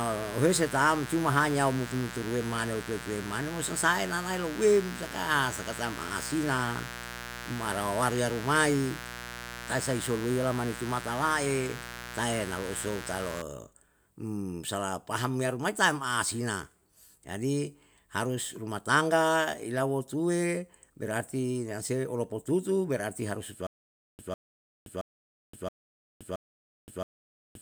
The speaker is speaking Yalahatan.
na ohese tam cuma hanya mutu mutu ruwem mane, utuwe tuwe mane me seng sae nanalouwem saka, saka tam asina, marawawaru narumai, tae sae soloweyo lama ni tumata la'e, tae na lo'o soutalo, umsalah paham am ya rumai tam asina, jadi, harus rumah tangga ilauwo tuwe, berarti yanse olopututu, bararti harus upula